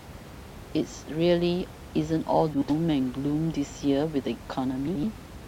it's really isn't all doom and gloom this year with the economy